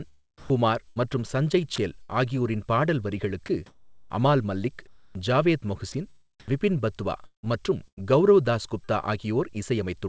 குமார் மற்றும் சஞ்சய் சேல் ஆகியோரின் பாடல் வரிகளுக்கு அமால் மல்லிக், ஜாவேத் மொஹ்சின், விபின் பட்வா மற்றும் கௌரோவ் தாஸ்குப்தா ஆகியோர் இசையமைத்துள்ளனர்.